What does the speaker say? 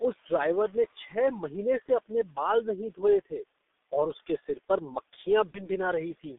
उस ड्राइवर ने छह महीने से अपने बाल नहीं धोए थे और उसके सिर पर मक्खियाँ भिनभिना रही थीं।